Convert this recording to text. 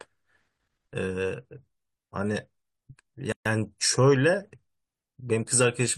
Ee, hani yani şöyle benim kız arkadaşımın